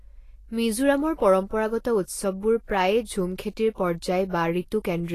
মিজোৰামৰ পৰম্পৰাগত উৎসৱবোৰ প্ৰায়ে ঝুম খেতিৰ পৰ্যায় বা ঋতুকেন্দ্ৰিক।